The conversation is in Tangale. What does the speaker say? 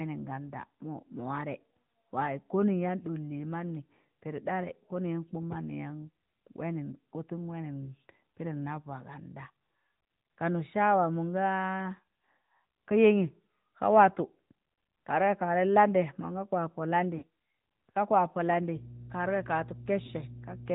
wẹnịn gan da mọ ma warẹ ko non yaan ɗọọn lịịz maanị pịdị ɗarẹ ko non yaan kwam mannị yaan wẹẹnịn pịdị nabwa ganda kam saawaụ mon ga ka yẹngẹ ka watọ ka warẹ ka warẹ landẹ mọnga kwapọ landị ka kwapọ landị kawarẹ ka watọ kẹsẹ ka